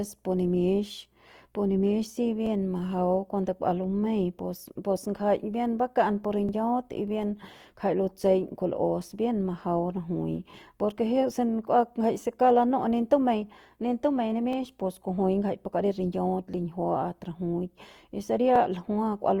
es pu nimix, pu nimix si bien majau cuando kua lumei pus pus ngjai bien baka'an pu ringiaut y bien jai lutseiñ kul'us bien majau rajui por jiuk se kua jai se kauk lanu'u ni ntumei ni ntumei nimix pus kujui ngjai pu karit ringiaut linjiua'at rajuik y saria ljua kua